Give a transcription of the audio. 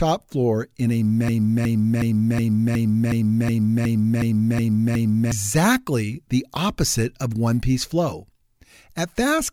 shop floor in a mass exactly the opposite of one piece flow. At FastCap,